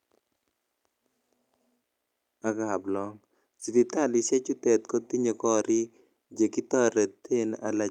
Kaplong, sipitalishe chutet kotinye korik chekitoreten alaan